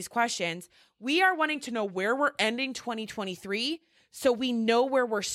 these questions, we are wanting to know where we're ending 2023 so we know where we're